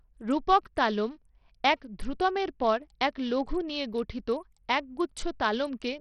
রূপক তালম এক ধ্রুতমের পর এক লঘু নিয়ে গঠিত একগুচ্ছ তালমকে